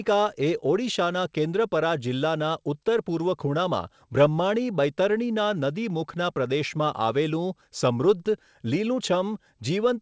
એ ઓડિશાના કેન્દ્રપરા જિલ્લાના ઉત્તર પૂર્વ ખૂણામાં બ્રહ્માણી બૈતરણીના નદીમુખના પ્રદેશમાં આવેલું સમૃદ્ધ, લીલુંછમ, જીવંત